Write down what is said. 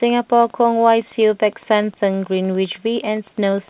Singapore Kwong Wai Siew Peck San Theng Greenwich V and Snow